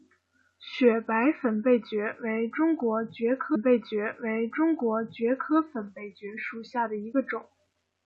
雪白粉背蕨为中国蕨科粉背蕨属下的一个种。